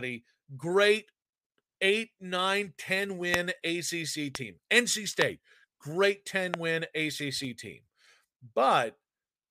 great eight, nine, ten win ACC team. NC State, great 10 win ACC team. But